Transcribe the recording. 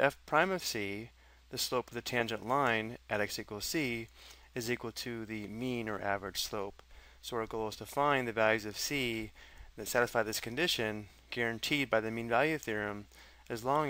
f prime of c, the slope of the tangent line at x equals c, is equal to the mean or average slope. So our goal is to find the values of C that satisfy this condition guaranteed by the mean value theorem as long